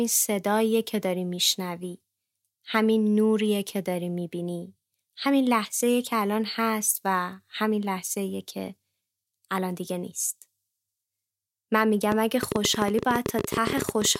صداییه که داری میشنوی همین نوریه که داری میبینی همین لحظه که الان هست و همین لحظه که الان دیگه نیست من میگم اگه خوشحالی باید تا ته